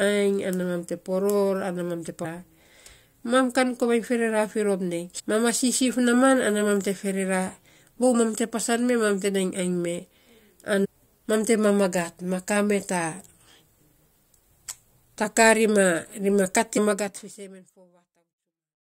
ainy, ana mam te poror ana mam te man kan komainy ferera fi rom nei mam ma sisiuf naaman, ana mam te ferera, vou mam te pasaan mee mam te nai ainy mee ana mam te mamagat, ma kaa me ta ta ka ri ma ri ma kat mamagat fiisen men fo vatau tsumam.